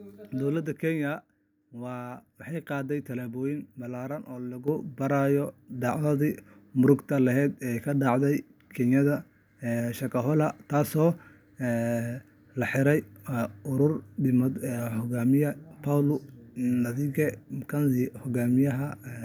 Dowladda Kenya waxay qaaday tallaabooyin ballaaran oo lagu baarayo dhacdadii murugada lahayd ee ka dhacday kaynta Shakahola, taasoo la xiriirtay urur diimeed uu hogaaminayay Paul Nthenge Mackenzie, hogaamiyaha